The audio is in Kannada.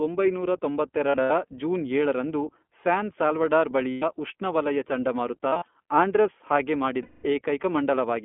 ಒಂಬೈನೂರ ತೊಂಬತ್ತೆರೆಡರ ಜೂನ್ ಏಳರಂದು, ಸ್ಯಾನ್ ಸಾಲ್ವಡಾರ್ ಬಳಿಯ ಉಷ್ಣ ವಲಯ ಚಂಡಮಾರುತ, ಆಂಡ್ರೆಸ್ ಹಾಗೆ ಮಾಡಿದ ಏಕೈಕ ಮಂಡಲವಾಗಿದೆ.